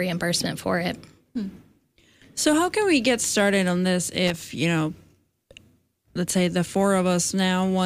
reimbursement for it. Hmm. So how can we get started on this if, you know, let's say the four of us now want